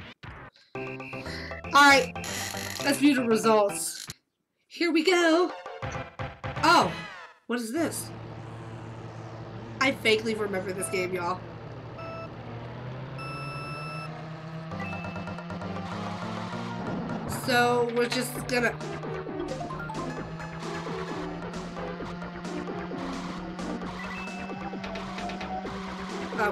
Alright, let's view the results. Here we go. Oh, what is this? I vaguely remember this game, y'all. So, we're just gonna...